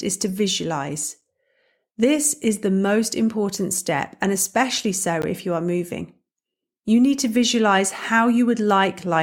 is to visualize. This is the most important step, and especially so if you are moving. You need to visualize how you would like life